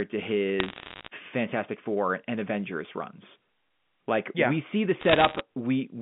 to his fantastic four and avengers runs like yeah. we see the setup, we